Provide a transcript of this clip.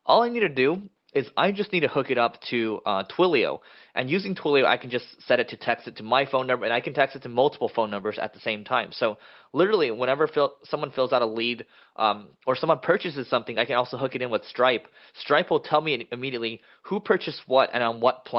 All I need to do is I just need to hook it up to uh, Twilio. And using Twilio, I can just set it to text it to my phone number and I can text it to multiple phone numbers at the same time. So literally, whenever fill, someone fills out a lead um, or someone purchases something, I can also hook it in with Stripe. Stripe will tell me immediately who purchased what and on what